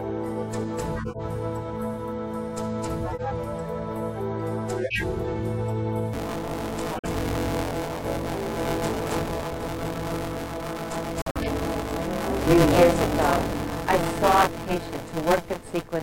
few years ago, I saw a patient who worked at Sequins